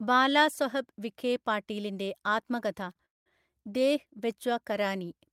ബാലാസാെഹബ് വിഖേ പാട്ടീലിന്റെ ആത്മകഥ ദേഹ് വെച്വ കരാനി